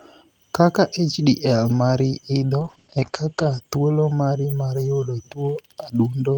Kaka 'HDL mari idho e kaka thuolo mari mar yudo tuo adundo